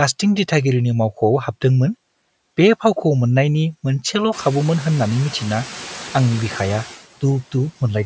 कास्टिं दिथागिरिनि मावख'आव हाबदोंमोन, बे फावखौ मोन्नायनि मोनसेल' खाबुमोन होन्नानै मिथिना आंनि बिखाया दुब-दुब